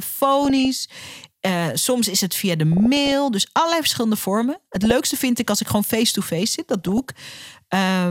telefonisch. Eh, soms is het via de mail. Dus allerlei verschillende vormen. Het leukste vind ik als ik gewoon face-to-face zit. Dat doe ik.